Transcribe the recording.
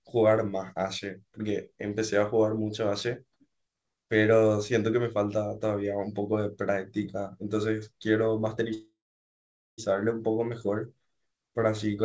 jugar más Ashe, porque empecé a jugar mucho Ashe, pero siento que me falta todavía un poco de práctica. Entonces quiero masterizarle un poco mejor para así